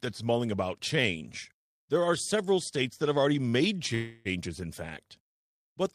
that's mulling about change. There are several states that have already made changes, in fact. But